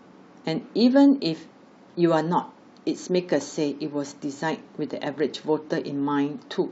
and even if you are not its makers say it was designed with the average voter in mind too